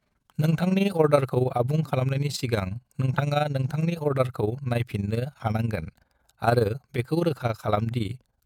नोथांनि अर्डारखौ आबुं खालामनायनि सिगां, नोंथाङा नोंथांनि अर्डारखौ नायफिननो हानांगोन आरो बेखौ रोखा खालामदि